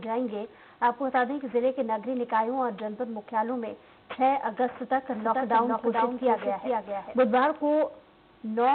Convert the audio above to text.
जाएंगे आपको बता दें कि जिले के नगरीय निकायों और जनपद मुख्यालयों में छह अगस्त तक लॉकडाउन घोषित किया गया है बुधवार को नौ